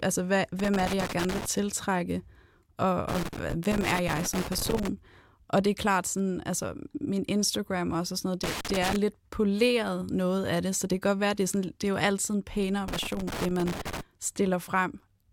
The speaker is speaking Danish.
altså hvad, hvem er det, jeg gerne vil tiltrække, og, og hvem er jeg som person. Og det er klart sådan, altså min Instagram også og sådan noget, det, det er lidt poleret noget af det, så det kan godt være, det er, sådan, det er jo altid en pænere version, det man stiller frem,